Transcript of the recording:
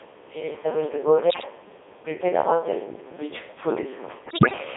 then next time want to go there prepare the hotel which food is good